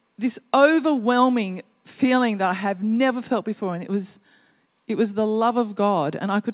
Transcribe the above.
this overwhelming feeling that I have never felt before, and it was, it was the love of God, and I could